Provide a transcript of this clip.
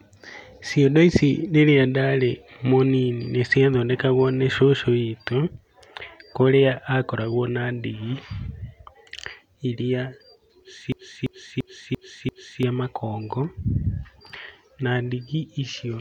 Ciondo ici rĩrĩa ndarĩ mũnini nĩciathindekagwo nĩ cũcũ witũ, kũrĩa akoragwo na ndigi iria ciĩtagwo cia makongo. Na ndigi icio